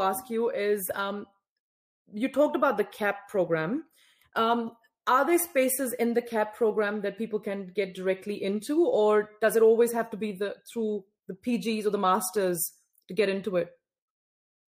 ask you is, um, you talked about the CAP program. Um, are there spaces in the cap program that people can get directly into or does it always have to be the through the pgs or the masters to get into it